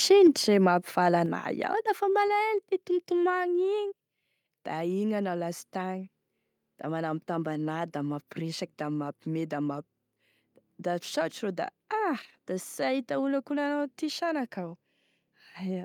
sinitry e mampifaly ana, iaho lafa, malaelo tia tom- tomagny igny da igny anao lastagny, da manambitamby ana, da mampiresaky, da mampihomehy da mamp- da misaotry ro da ah da sy ahita olo akonanao ty shanaky aho. Aia,